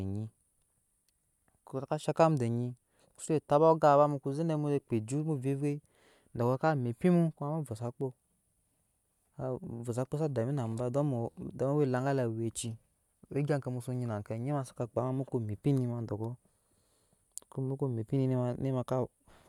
nyi kuma saka zhan ka mu de nyi muske ze de vɛɛ muso kpaa ejut mu vei evei dɔkɔ ka mippi mu mu vosa kpo mu vosakpo za damu namuba don we laŋgalɛ aweci we gya ke mu zoo nyi nake nyima saka kpaa muko mippine dɔkɔ mukɔ mippi ni ma